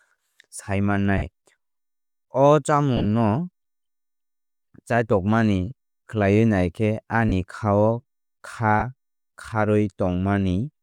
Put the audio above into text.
saimannai. O chamungrokno chaithokmani khlaiwi naikhe ani kháo khá khárwi tongmani